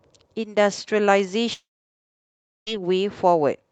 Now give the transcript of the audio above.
industrialisation way forward